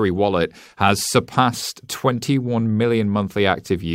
wallet has surpassed 21 million monthly active